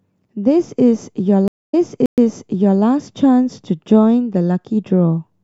this is your last chance to join the lucky draw